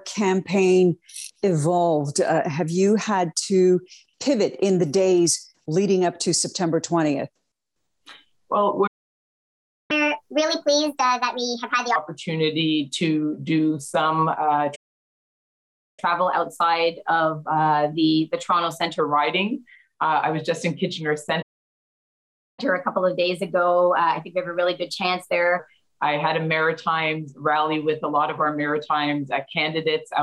campaign evolved? Uh, have you had to pivot in the days leading up to September 20th? Well, we're really pleased uh, that we have had the opportunity to do some uh, travel outside of uh, the, the Toronto Centre riding. Uh, I was just in Kitchener Centre a couple of days ago. Uh, I think we have a really good chance there I had a maritime rally with a lot of our maritime uh, candidates